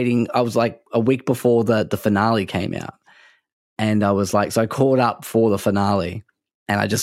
waiting. I was like a week before the the finale came out, and I was like, so I caught up for the finale, and I just